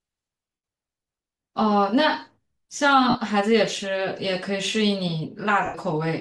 哦，那像孩子也吃，也可以适应你辣口味。